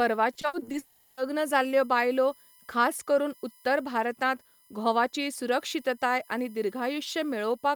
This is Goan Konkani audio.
करवा चौथ दिसा लग्न जाल्ल्यो बायलो, खास करून उत्तर भारतांत, घोवाची सुरक्षीतताय आनी दीर्घायुष्य मेळोवपाखातीर